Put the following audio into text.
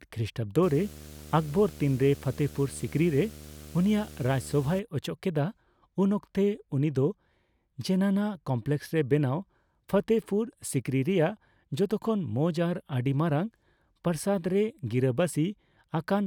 ᱠᱷᱨᱤᱥᱴᱟᱵᱫ ᱨᱮ ᱟᱠᱵᱚᱨ ᱛᱤᱱᱨᱮ ᱯᱷᱚᱛᱮ ᱯᱩᱨ ᱥᱤᱠᱨᱤ ᱨᱮ ᱩᱱᱤᱭᱟᱜ ᱨᱟᱡᱥᱚᱶᱟᱭ ᱚᱪᱚᱜ ᱠᱮᱫᱟ, ᱩᱱᱚᱠᱛᱮ ᱩᱱᱤ ᱫᱚ ᱡᱮᱱᱟᱱᱟ ᱠᱚᱢᱯᱞᱮᱠᱥ ᱨᱮ ᱵᱮᱱᱟᱣ ᱯᱷᱚᱛᱮ ᱯᱩᱨ ᱥᱤᱠᱨᱤ ᱨᱮᱭᱟᱜ ᱡᱚᱛᱚ ᱠᱷᱚᱱ ᱢᱚᱡ ᱟᱨ ᱟᱹᱫᱤ ᱢᱟᱨᱟᱝ ᱯᱨᱟᱥᱟᱫ ᱨᱮᱭ ᱜᱤᱨᱟᱹᱵᱟᱥᱤᱺ ᱟᱠᱟᱱ